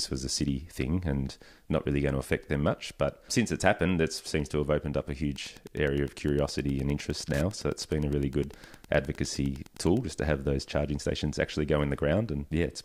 this was a city thing and not really going to affect them much. But since it's happened, it seems to have opened up a huge area of curiosity and interest now. So it's been a really good advocacy tool just to have those charging stations actually go in the ground. And yeah, it's